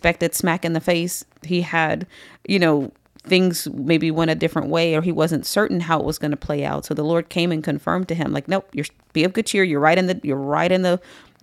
unexpected smack in the face he had you know things maybe went a different way or he wasn't certain how it was going to play out so the lord came and confirmed to him like nope you're be of good cheer you're right in the you're right in the